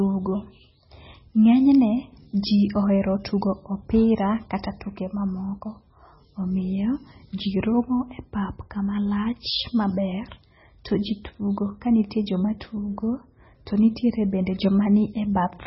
tugo. Ng'enyne ji ohero tugo opira kata tuke mamoko, omiyo ji romo e pap kamalach maber to ji tugo. Ka nitie joma tugo to nitiere bende joma ni e bath